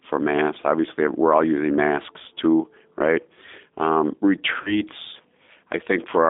for mass. Obviously, we're all using masks too, right? Um, retreats, I think for